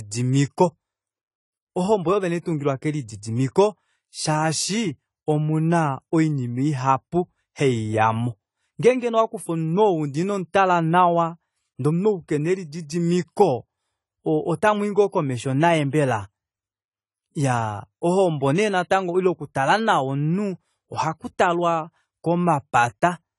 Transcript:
kelididimiko ohombo yoovene ohaitungilwa kelididimiko shaashi omuna oinima ihapu haiyamo ngenge nee owakufa omunhu ou ndee inomutala nawa ndee omunhu ou kena elididimiko otamwii ngoo komesho naye mbela ohombo nee natango ile okutala nawa omunhu ohakutalwa komapata